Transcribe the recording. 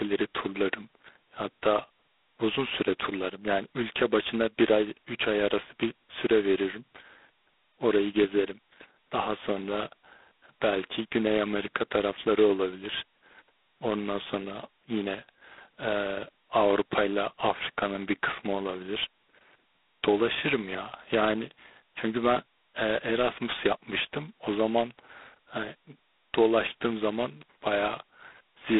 ülkeleri turlarım. Hatta uzun süre turlarım. Yani ülke başına bir ay, üç ay arası bir süre veririm. Orayı gezerim. Daha sonra Belki Güney Amerika tarafları olabilir. Ondan sonra yine e, Avrupa ile Afrika'nın bir kısmı olabilir. Dolaşırım ya. Yani çünkü ben e, Erasmus yapmıştım. O zaman e, dolaştığım zaman bayağı